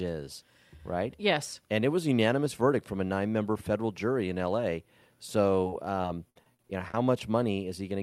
right? Yes. And it was a unanimous verdict from a nine member federal jury in LA. So, um, you know, how much money is he going